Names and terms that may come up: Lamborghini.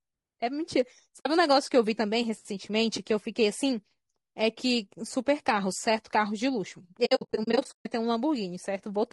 É mentira. Sabe um negócio que eu vi também recentemente, que eu fiquei assim, É que super carros, certo? Carros de luxo. Eu, o meu sonho é ter um Lamborghini, certo? Vou ter